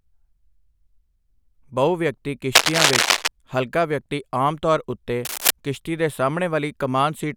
ਬਹੁ ਵਿਅਕਤੀ ਕਿਸ਼ਤੀਆਂ ਵਿੱਚ, ਹਲਕਾ ਵਿਅਕਤੀ ਆਮ ਤੌਰ ਉਤੇ ਕਿਸ਼ਤੀ ਦੇ ਸਾਹਮਣੇ ਵਾਲੀ ਕਮਾਨ ਸੀਟ